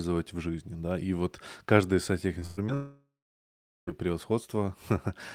использовать в жизни, да, и вот каждый из этих инструментов, превосходства